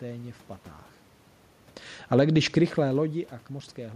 Aténě v patách. Ale když k rychlé lodi a k mořské